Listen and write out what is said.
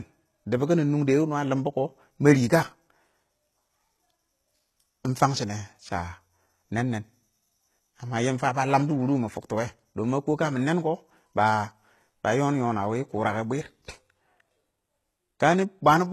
dʊbʊkɪn nʊngdɛ wʊnʊ ə lɪmbɔ kʊ mərɪ ɪng kə, ɪng fəngshɪ nɛ shə, nɛn-nɛn, amma yɪmmə fə bə lədʊ wʊrʊ mɪ fʊktɔ wɛ dɔn mə kɔɔ ɪng kə mɪ nɛn kʊ bə yoɔyɔn ə wɪɪ kʊrə kɛ bwɪr, kənɪ bwən-bwən